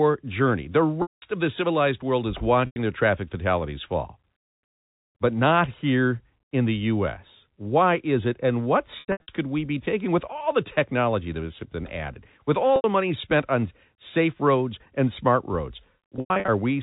journey. The rest of the civilized world is watching their traffic fatalities fall, but not here in the U.S. Why is it, and what steps could we be taking with all the technology that has been added, with all the money spent on safe roads and smart roads? Why are we